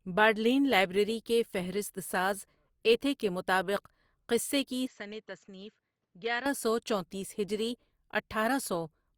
Bodleian library کے فہرست ساز ایتھے کے مطابق قصے کی سنِ تصنیف گیارہ سو چونتیس ہجری اٹھارہ سو